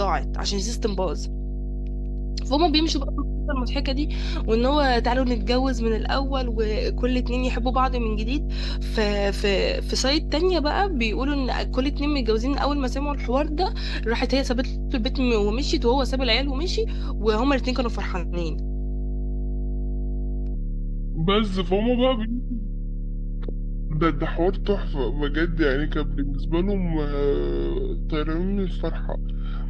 ضاعت عشان السيستم باظ فهم بيمشوا بقى في القصة المضحكة دي وان هو تعالوا نتجوز من الاول وكل اتنين يحبوا بعض من جديد في في في سايد تانية بقى بيقولوا ان كل اتنين متجوزين من اول ما سمعوا الحوار ده راحت هي سابت له البيت م- ومشيت وهو ساب العيال ومشي وهما الاتنين كانوا فرحانين بس فهم بقى ده ده حوار تحفة بجد يعني كان بالنسبة لهم آه، طيران من الفرحة